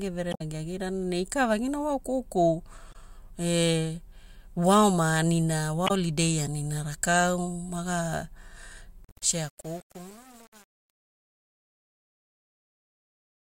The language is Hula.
verenagiagirana ne ikavagina wa koukou e waoma anina wa holiday anina rakau maga share koukouna wa maga vevakavana wa maguli aonai rakau